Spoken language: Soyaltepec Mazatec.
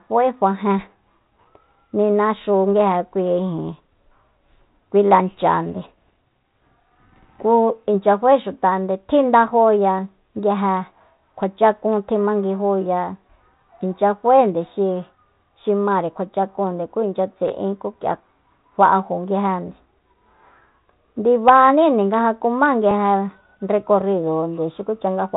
fae fajen ninaxu nguije kui lanchande ku inchya fae xutande tjindajóya nga ja kjua chakun kjimanguijúya inchya faende xi- xi máre kjuachakunde ku inchya tsi'in ku kía fa'ajo nguijéende ndibaninde nga ja kumá nguije recorridonde xukucha nga